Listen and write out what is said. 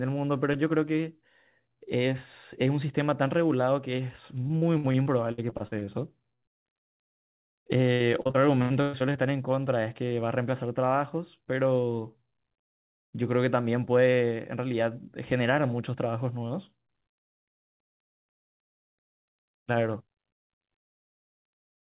del mundo, pero yo creo que es, es un sistema tan regulado que es muy, muy improbable que pase eso. Eh, otro argumento que suele estar en contra es que va a reemplazar trabajos, pero... yo creo que también puede en realidad generar muchos trabajos nuevos. Claro.